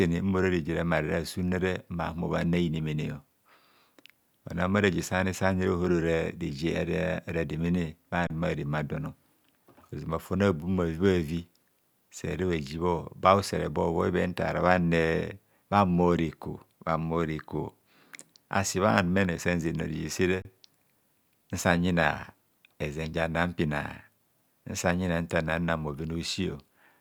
mmora rejeremare asum mma humo bhana inemene ona bhareje sani sani ohorora reje rademene bha numa rem adon ozoma fon abum bhavibhavi sara bhaji bho ba usere bo voi be nta rabhanre bhan bhoa rekor bhan bho rekor asi bha numene san zennor oja reje sere nsan yina ezen ja nnan pina, nsan yina ntanan nan bhoven a osi